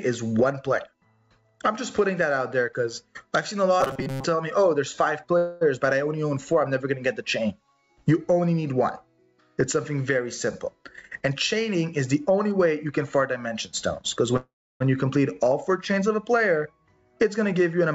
is one player. I'm just putting that out there because I've seen a lot of people tell me, oh, there's five players, but I only own four. I'm never going to get the chain. You only need one. It's something very simple. And chaining is the only way you can far dimension stones, because when you complete all four chains of a player, it's going to give you an